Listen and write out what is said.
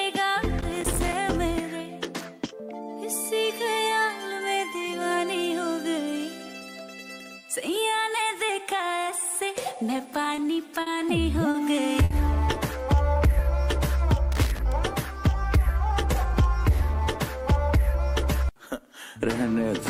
सैया ने देखा ऐसे मैं पानी पानी हो गई रहने दे